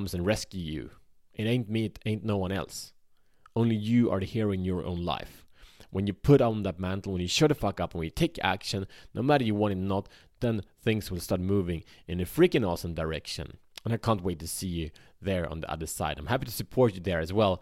and rescue you. It ain't me, it ain't no one else. Only you are the hero in your own life. When you put on that mantle, when you shut the fuck up, when you take action, no matter you want it or not, then things will start moving in a freaking awesome direction. And I can't wait to see you there on the other side. I'm happy to support you there as well,